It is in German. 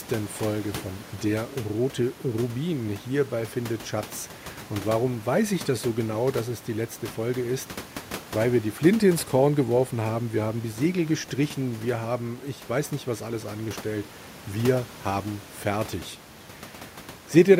Folge von Der rote Rubin. hier bei findet Schatz. Und warum weiß ich das so genau, dass es die letzte Folge ist? Weil wir die Flinte ins Korn geworfen haben, wir haben die Segel gestrichen, wir haben, ich weiß nicht was alles angestellt, wir haben fertig. Seht ihr